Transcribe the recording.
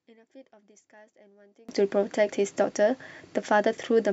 in A fit of disgust and wanting to protect his daughter the father threw the